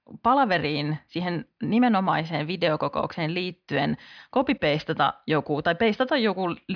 palaveriin, siihen nimenomaiseen videokokoukseen liittyen kopipeistata joku tai peistata joku